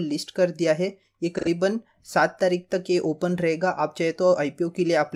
list कर दिया है ये करीबन सात तारीख तक ये ओपन रहेगा आप चाहे तो आईपीओ के लिए अप्लाई